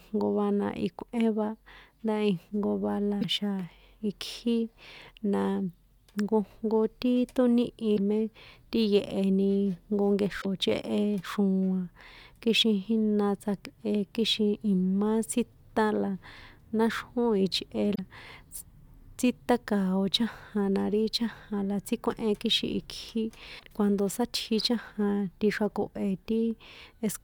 Ijnko va na ikꞌuén va ndá ijnko va na na̱xa̱ ikjí, na nkojnko ti ṭónihi mé tꞌíye̱heni jnko nkexro chehe xroaa̱n kixin jína tsjakꞌe kixin imá tsíṭán la náxrjón ichꞌe ss, tsíṭákao̱ chájan la ri chájan la tsíkuéhen kixin ikji cuando sátji chájan tixrako̱he ti